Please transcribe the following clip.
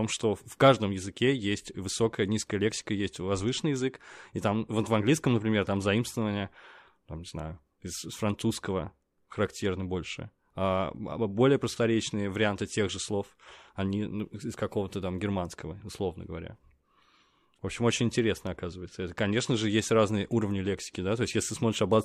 что в каждом языке есть высокая, низкая лексика, есть возвышенный язык. И там, вот в английском, например, там заимствование, там, не знаю, из французского характерно больше а, а, более просторечные варианты тех же слов, они ну, из какого-то там германского, условно говоря. В общем, очень интересно оказывается. Это, конечно же, есть разные уровни лексики, да, то есть если смотришь «Аббатство